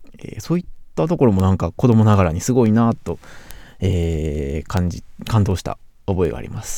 えー、そういったところもなんか子供ながらにすごいなと、えー、感じ感動した覚えがありま